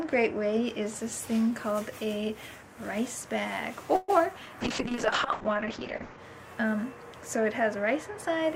great way is this thing called a rice bag, or you could use a hot water heater. Um, so it has rice inside